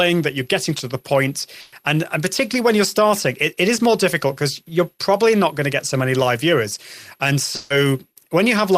that you're getting to the And, and particularly when you're starting, it, it is more difficult because you're probably not going to get so many live viewers. And so when you have